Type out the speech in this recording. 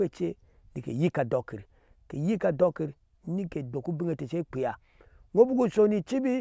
ece ni ke nyik adɔkyir ke nyik andɔkyi ni ke dok ubiŋte she kpea iŋo bik usho mi icibi